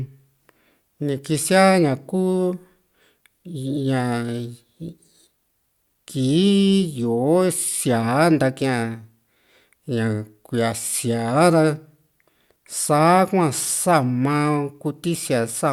ni kisia ña kuu ñaa kii yó´o siaa ntakiá ña kuía siaa ra sa´hua sama kutisia